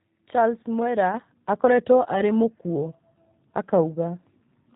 Charles Mwera akoretwo arĩ mũkuo,"akauga